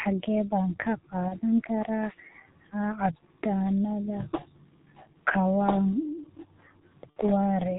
xagee baan ka qaadan karaa cabbitaannada kawangware